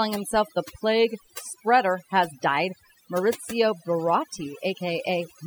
himself the plague spreader has died. Maurizio Buratti, aka